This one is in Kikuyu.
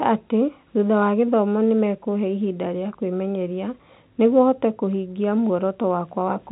atĩ thutha wa gĩthomo nĩ mekũhe ihinda rĩa kwĩmenyeria nĩguo hote kũhingia muoroto wakwa wa